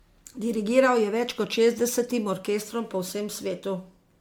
Dirigiral je več kot šestdesetim orkestrom po vsem svetu.